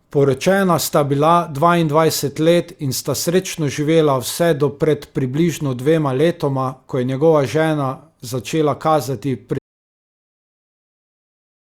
Poročena sta bila dvaindvajset let in sta srečno živela vse do pred približno dvema letoma, ko je njegova žena začela kazati precejšnjo